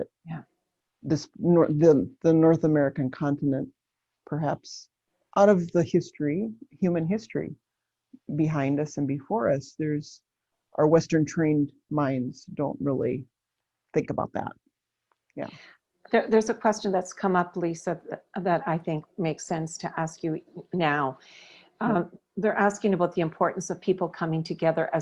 yeah this the, the North American continent, perhaps, out of the history, human history behind us and before us, there's our Western trained minds don't really think about that. Yeah. There, there's a question that's come up, Lisa, that I think makes sense to ask you now. Um, they're asking about the importance of people coming together as